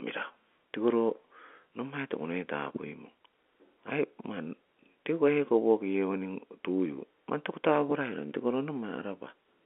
mirahu. Tiko ro nommai toku noi tapuimong, aii manni tiki ko hekoki woki yewoning tuyu manni tokuko tapuraherong tiko ro nommai arapah.